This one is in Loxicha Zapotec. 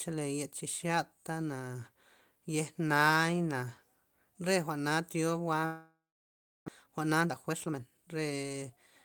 chole yed yichixyata'na yej na'ina re jwa'na thiob jwa'nen jwa'na nda fuer lomen re